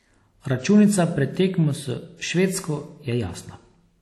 Računica pred tekmo s Švedsko je jasna.